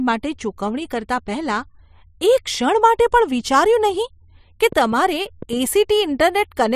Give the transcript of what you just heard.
માટે ચૂકવણી કરતા પહેલાં એક ક્ષણ માટે પણ વિચાર્યું નહીં કે તમારે એ.સી.ટી. ઇન્ટરનેટ